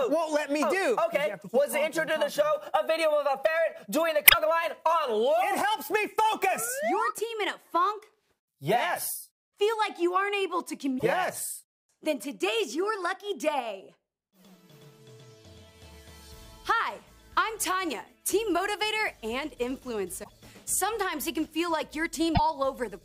oh, won't let me oh, do. Okay. Was the intro to the show a video of a ferret doing the conga line on loop? It helps me focus. Your team in a funk? Yes. yes. Feel like you aren't able to communicate? Yes! Then today's your lucky day. Hi, I'm Tanya, team motivator and influencer. Sometimes it can feel like your team all over the